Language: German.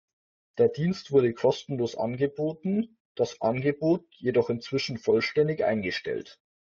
Der Dienst wurde kostenlos angeboten, das Angebot jedoch inzwischen vollständig eingestellt.